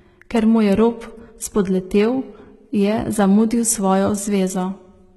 Ker mu je rop spodletel, je zamudil svojo zvezo.